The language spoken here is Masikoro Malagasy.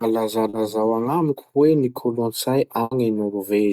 Mba lazalazao agnamiko hoe ny kolotsay agny Norvezy?